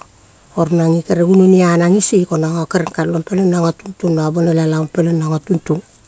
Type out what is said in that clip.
Oro nange kere gunoni anang isue ko nanga kereng kalong peleng nanga tunong nanga bonela laong peleng nanga tuntong